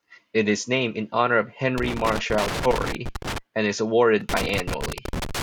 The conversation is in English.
It is named in honour of Henry Marshall Tory and is awarded bi-annually.